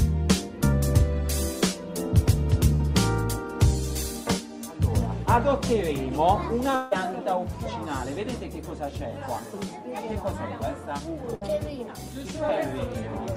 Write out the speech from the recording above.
adotteremo una pianta officinale. Vedete che cosa c'è qua? Che cos'è questa? Un terreno.